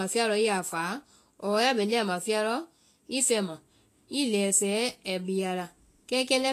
ma fiya lɔ i yaa fáa ɔɔ ya bɛŋnde a ma fiya lɔ i fɛma, i lɛɛ sɛɛ ai bii a la, kɛ kɛndɛ́